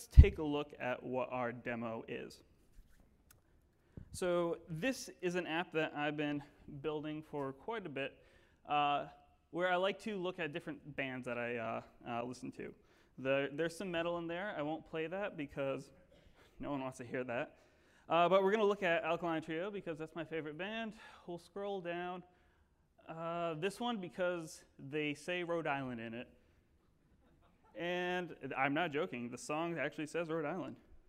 take a look at what our demo is. So this is an app that I've been building for quite a bit, uh, where I like to look at different bands that I uh, uh, listen to. The, there's some metal in there. I won't play that because no one wants to hear that. Uh, but we're going to look at Alkaline Trio because that's my favorite band. We'll scroll down. Uh, this one because they say Rhode Island in it. And I'm not joking, the song actually says Rhode Island.